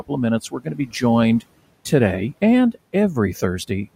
couple of minutes, we're going to be joined today and every Thursday